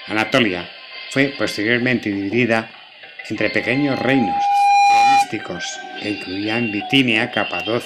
Anatolia fue posteriormente dividida entre pequeños reinos helenísticos que incluían Bitinia, Capadocia,